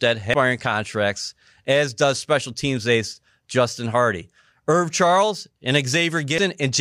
have expiring contracts, as does special teams ace Justin Hardy. Irv Charles and Xavier Gipson and